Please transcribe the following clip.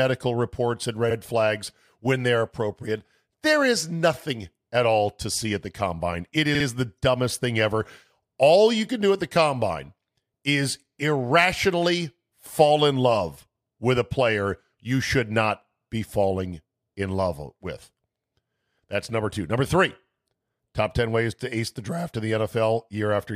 medical reports and red flags when they're appropriate. There is nothing at all to see at the combine. It is the dumbest thing ever. All you can do at the combine is irrationally fall in love with a player you should not be falling in love with. That's number two. Number three, top 10 ways to ace the draft in the NFL year after